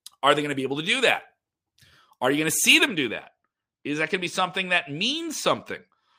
Are they going to be able to do that? Are you going to see them do that? Is that going to be something that means something